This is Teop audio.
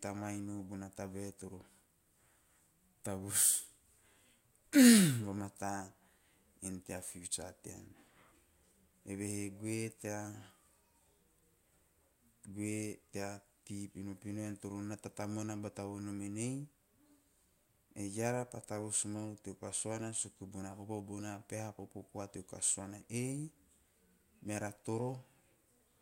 determine u bean kahi tavus vamata tea future tean evehe goe- goe tea tei pinopino, ean toro nata tamuana bata vonom enei ean pa tavus mau teo kasuana suku bona peha popo koa teo kasuana suku bona peha popo koa teo kasuana ei meara toro